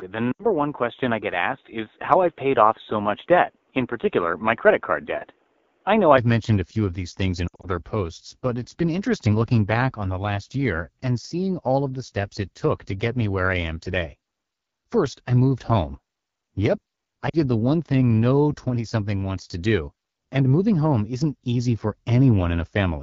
the number one question I get asked is how I've paid off so much debt, in particular, my credit card debt. I know I've mentioned a few of these things in older posts, but it's been interesting looking back on the last year and seeing all of the steps it took to get me where I am today. First, I moved home. Yep, I did the one thing no 20 something wants to do, and moving home isn't easy for anyone in a family,